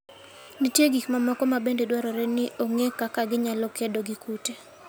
Nitie gik mamoko ma bende dwarore ni ong'e kaka ginyalo kedo gi kute.